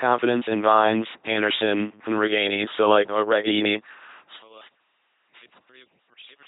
confidence in Vines, Anderson, and Ragaini. So like uh, Ragaini. So like maybe put three receivers